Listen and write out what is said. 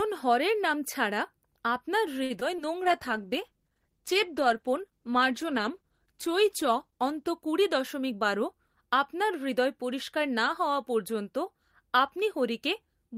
হরের নাম ছাড়া আপনার হৃদয় নোংড়া থাকবে চেত দর্পণ মার্জনাম চৈ.চ.অন্ত কুড়ি দশমিক বারো আপনার হৃদয় পরিষ্কার না হওয়া পর্যন্ত আপনি হরিকে